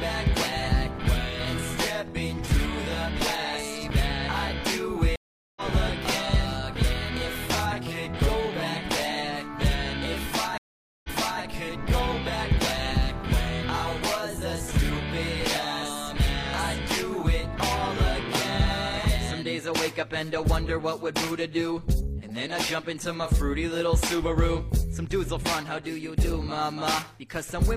back, back when And step into the past I'd do it again, again If I could go back, back then If I could go back, back when I was a stupid ass I'd do it all again Some days I wake up and I wonder what would Buddha do And then I jump into my fruity little Subaru some dudes will front, how do you do, mama? Because some